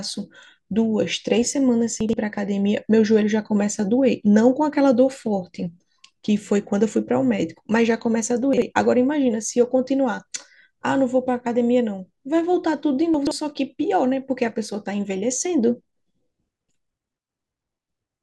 passo duas, três semanas sem ir para academia, meu joelho já começa a doer. Não com aquela dor forte, que foi quando eu fui para o médico, mas já começa a doer. Agora, imagina se eu continuar. Ah, não vou para academia, não. Vai voltar tudo de novo, só que pior, né? Porque a pessoa está envelhecendo.